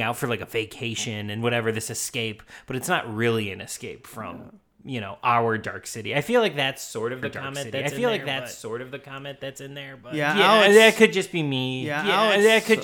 out for like a vacation and whatever this escape, but it's not really an escape from yeah. you know our dark city. I feel like that's sort of the comment that's in there, but yeah, yeah, Alex, that could just be me. So,